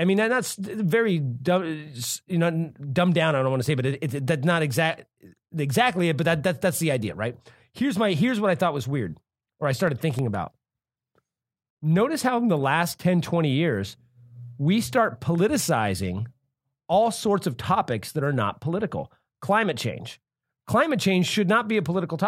I mean, and that's very dumb, you know, dumbed down. I don't want to say, but it, it, that's not exact exactly it. But that, that that's the idea, right? Here's my here's what I thought was weird, or I started thinking about. Notice how in the last 10, 20 years, we start politicizing all sorts of topics that are not political. Climate change. Climate change should not be a political